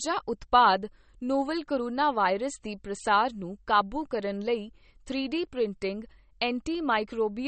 ਉਤਪਾਦ, novel coronavirus ਦੇ ਪ੍ਰਸਾਰ ਨੂੰ ਕਾਬੂ ਕਰਨ ਲਈ ਥ੍ਰੀ ਡੀ ਪ੍ਰਿਟਿੰਗ ਐਂਟੀਮਾਈਕਰੋਬੀਅਲ